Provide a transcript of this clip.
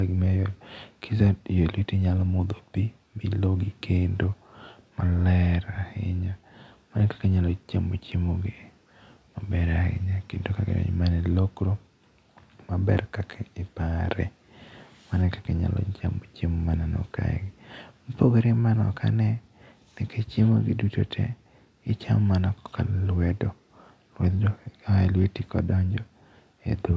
gima iywe. Kise yweyo lweti tinyalo modho pi, bilogi kendo maler ahinya. Mae ekaka inyalo chamo chiemo gi maber ahinya. Kendo kaka e lokro maber kaka ipare. Mano e kaka inyalo chamo chiemo maneno kae. Mopogore ma ne ok ane, nikech chiemo gi duto tee, ichamo mana kokalo e lwedo. Lwedo ka ae lweti kadonjo e